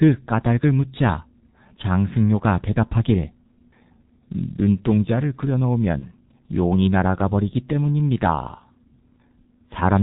그 까닭을 묻자 장승효가 대답하길 눈동자를 그려놓으면 용이 날아가 버리기 때문입니다.